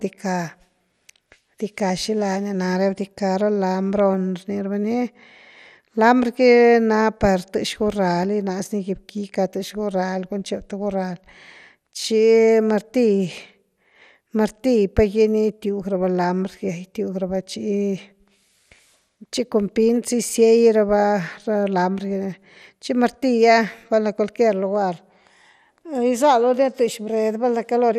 bdica-bdica xila ni nare, bdica ra lambron rniraba ni, lambr gy na par tëx gurral ginaz ni giag bki gicka tex gurral, gunchew th gurral chi martill-martill pa gi ni gitiug raba lambr gy, gitiug raba chi-chi cun pinz gisiei raba ra lambr gy, chi martill’a val’na cualquier lugar gisaldu ni tëx bred valna caloo